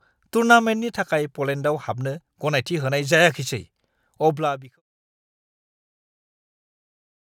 टूर्नामेन्टनि थाखाय पलेन्डआव हाबनो गनायथि होनाय जायाखिसै, अब्ला बिखौ मोजां मोनग्राफ्रा राग जोंफ्रुथारदोंमोन।